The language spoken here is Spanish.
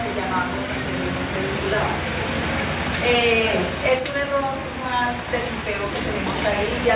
que llamamos anteriormente Eh, es un error más de tipeo que tenemos ahí, ya